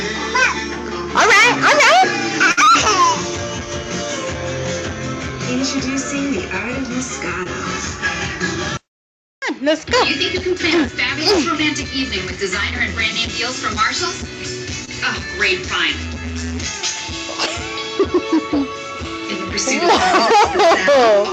Alright, alright! Introducing the Art of Moscato. Let's go. Do you think you can plan a fabulous romantic evening with designer and brand name deals from Marshalls? Oh, ah, great Fine. In the pursuit of fabulous,